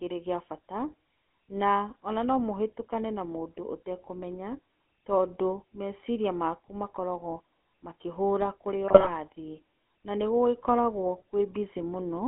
gĩgĩa bata ona no mũhũtũkane na mũndũ ũtekũmenya tondũ meciria maku makoragwo makĩhũra kũrĩa ũrathiĩ. Nanĩgũkoragwo kwĩ busy mũno